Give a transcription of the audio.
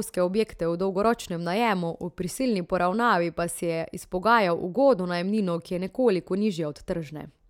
objekte v dolgoročnem najemu, v prisilni poravnavi pa si je izpogajal ugodno najemnino, ki je nekoliko nižja od tržne.